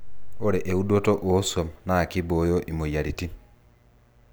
Ore eudoto ooswam na kibooyo imoyiaritin